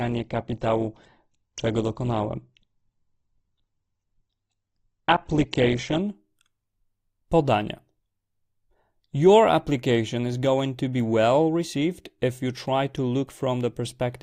kapitału, czego dokonałem. Application podania. Your application is going to be well received if you try to look from the perspective